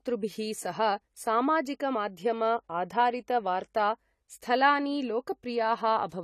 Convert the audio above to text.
सह सामाजिक माध्यम आधारित वार्ता स्थलानि लोकप्रियाः अभवन्